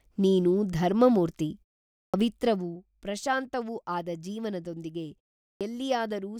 ನೀನು ಧರ್ಮಮೂರ್ತಿ, ಪವಿತ್ರವೂ, ಪ್ರಶಾಂತವೂ ಆದ ಜೀವನದೊಂದಿಗೆ ಎಲ್ಲಿಯಾದರೂ